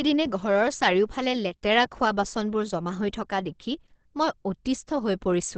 ঘৰৰ চাৰিওফালে লেতেৰা খোৱা বাচনবোৰ জমা হৈ থকা দেখি মই অতিষ্ঠ হৈ পৰিছোঁ।